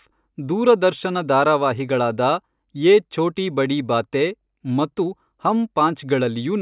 ದೂರದರ್ಶನ ಧಾರಾವಾಹಿಗಳಾದ ಯೇ ಛೋಟೀ ಬಡೀ ಬಾತೇ ಮತ್ತು ಹಮ್ ಪಾಂಚ್ಗಳಲ್ಲಿಯೂ